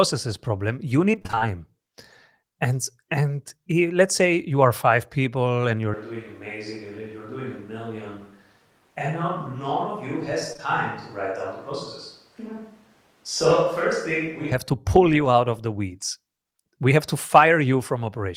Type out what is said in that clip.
processes problem, you need time and and let's say you are five people and you're doing amazing you're, you're doing a million and now none of you has time to write down the processes yeah so first thing we have to pull you out of the weeds we have to fire you from operations